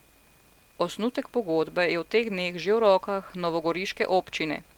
Osnutek pogodbe je v teh dneh že v rokah novogoriške občine.